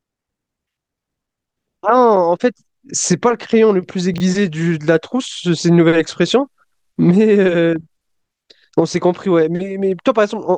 Ah, en fait, c'est pas le crayon le plus aiguisé du, de la trousse, c'est une nouvelle expression. Mais euh, on s'est compris, ouais. Mais, mais toi, par exemple, en,